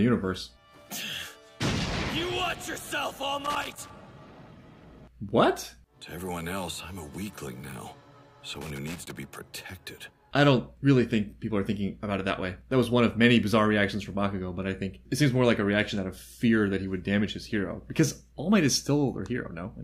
universe. you watch yourself, All Might! What? To everyone else, I'm a weakling now. Someone who needs to be protected. I don't really think people are thinking about it that way. That was one of many bizarre reactions from Bakugo, but I think it seems more like a reaction out of fear that he would damage his hero. Because All Might is still their hero, no? I